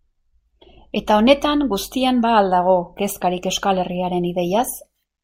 Eta honetan guztian ba al dago kezkarik Euskal Herriaren ideiaz?